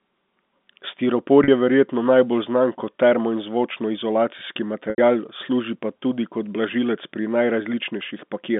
Stiropor je verjetno najbolj znan kot termo in zvočno izolacijski material, služi pa tudi kot blažilec pri najrazličnejših